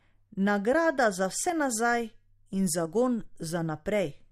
Nagrada za vse nazaj in zagon za naprej.